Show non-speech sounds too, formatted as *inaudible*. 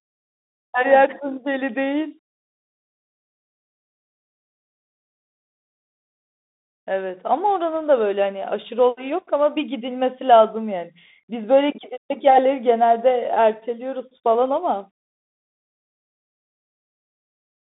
*laughs* Her yer Tunceli değil. Evet ama oranın da böyle hani aşırı olayı yok ama bir gidilmesi lazım yani. Biz böyle gidilecek yerleri genelde erteliyoruz falan ama